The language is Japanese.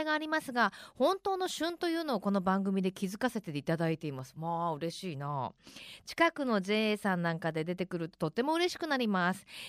がありますが本当の旬というのをこの番組で気づかせていただいていますまあ嬉しいな近くの JA さんなんかで出てくるととても嬉しくなります